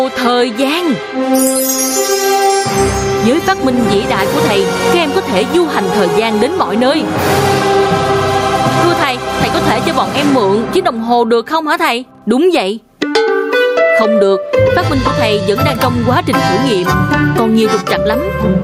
thời gian với phát minh vĩ đại của thầy các em có thể du hành thời gian đến mọi nơi thưa thầy thầy có thể cho bọn em mượn chiếc đồng hồ được không hả thầy đúng vậy không được, phát minh của thầy vẫn đang trong quá trình thử nghiệm Còn nhiều trục trặc lắm